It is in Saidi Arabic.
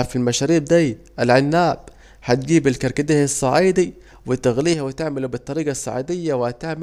في المشاريب ديه العناب، هتجيب الكركديه الصعيدي وتغليه وتعمله بالطريجة الصعيدية وهتعملك